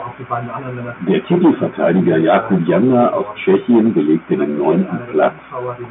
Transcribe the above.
Der Titelverteidiger Jakub Janda aus Tschechien belegte den neunten Platz.